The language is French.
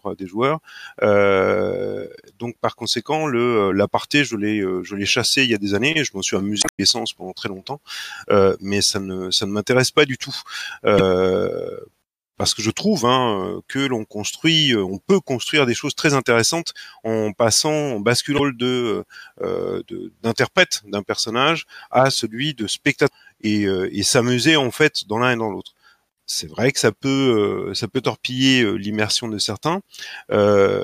des joueurs. donc, par conséquent, le l'aparté, je l'ai, je l'ai chassé il y a des années. Je m'en suis amusé les sens pendant très longtemps, mais ça ne, ça ne m'intéresse pas du tout parce que je trouve hein, euh, que l'on construit, euh, on peut construire des choses très intéressantes en passant, en basculant rôle de euh, d'interprète d'un personnage à celui de spectateur et, et s'amuser en fait dans l'un et dans l'autre c'est vrai que ça peut, euh, torpiller euh, l'immersion de certains, euh,